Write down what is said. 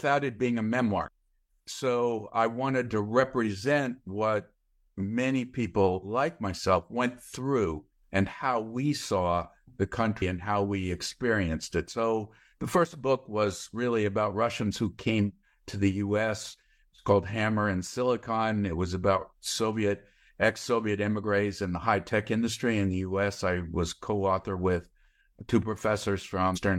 without it being a memoir. So I wanted to represent what many people like myself went through and how we saw the country and how we experienced it. So the first book was really about Russians who came to the US. It's called Hammer and Silicon. It was about Soviet ex Soviet immigrants in the high tech industry in the US. I was co author with two professors from Northeastern